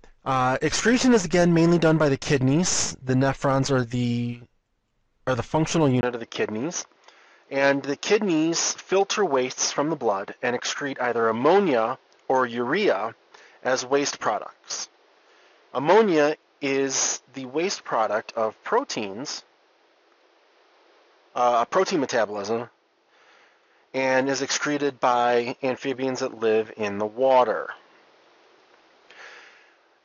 Uh, excretion is again mainly done by the kidneys. The nephrons are the are the functional unit of the kidneys. And the kidneys filter wastes from the blood and excrete either ammonia or urea as waste products. Ammonia is the waste product of proteins, uh, protein metabolism, and is excreted by amphibians that live in the water.